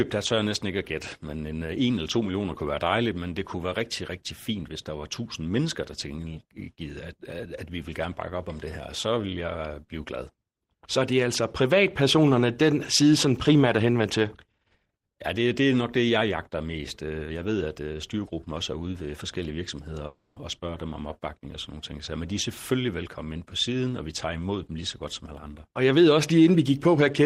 der tør jeg næsten ikke at gætte, men en, øh, en eller to millioner kunne være dejligt, men det kunne være rigtig, rigtig fint, hvis der var tusind mennesker, der tænkte, at, at, at vi vil gerne bakke op om det her, så vil jeg blive glad. Så det er altså privatpersonerne, den side som primært er henvendt til? Ja, det, det er nok det, jeg jagter mest. Øh, jeg ved, at øh, styregruppen også er ude ved forskellige virksomheder og spørger dem om opbakning og sådan nogle ting. Så, men de er selvfølgelig velkomne ind på siden, og vi tager imod dem lige så godt som alle andre. Og jeg ved også lige inden vi gik på her, Kenneth,